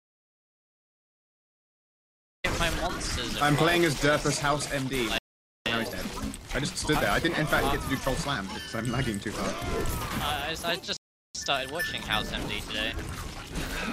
saved my monsters. I'm playing as Derpus House MD. Now he's dead. I just stood there. I didn't, in fact, get to do Troll Slam because I'm lagging too hard. I, I just started watching House MD today.